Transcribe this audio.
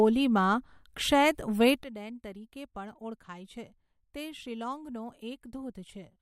બોલીમાં ક્ષૈદ વેઇટડેન તરીકે પણ ઓળખાય છે, તે શિલોંગનો એક ધોધ છે.